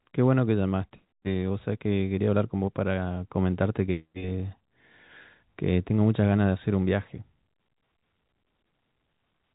qué bueno que llamaste. Eh, vos sabés que quería hablar con vos para comentarte que, que, que tengo muchas ganas de hacer un viaje.